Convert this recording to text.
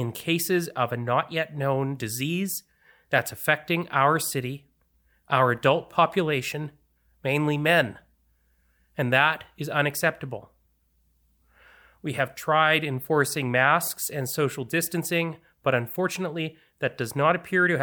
in cases of a not yet known disease that's affecting our city, our adult population, mainly men. And that is unacceptable. We have tried enforcing masks and social distancing, but unfortunately, that does not appear to